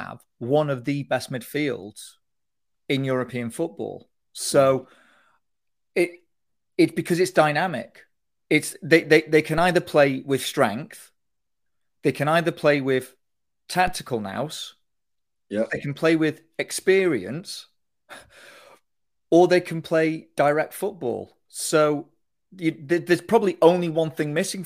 one of the best midfields in European football. So it it because it's dynamic. It's they, they they can either play with strength they can either play with tactical nous. yeah. they can play with experience, or they can play direct football. So you, there's probably only one thing missing